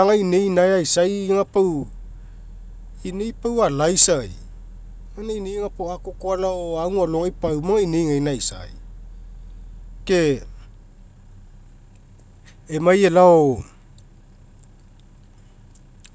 inei inae aisai aga pau inei pau alaisai. Gaina inei pau akoko alao agu alogai pauma aga inei gainai aisai. Ke emai elao